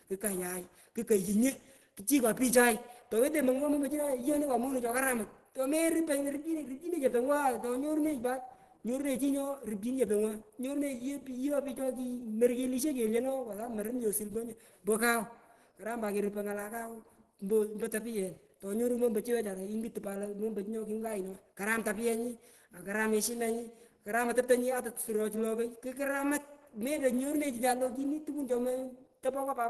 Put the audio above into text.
Kukayay kukoyu nyu chikwa pichai towetenyi mongoi ngo mombo chii nona yiyonekwa monung chokaramach rupchinenyi cheptongwa tonyureni pat nyorunenyi chi nyorupchini cheptongwa nyorunyi yiyo pich yiyo pich chokimorkelisho kelion wolae marumnye osul pony po kaw karam pat kerupoi ngala kaw ompo ompo tapuyen tonyorunyi mombochi wechara ingutu pat lo mompochi nyu kingunkoyu korom tarugeni akam eshimenyi karam otoptanyi oto surochu lokoy kukaramach melo nyurenenyi chichai lokinipich tukun chome topo ka papo